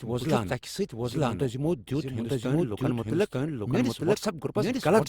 بہ چھُس ژکھِ سۭتۍ ووزلان ز منتظمو دیت ہندوستٲنۍ لوٗکن متعلق میٲنس واٹس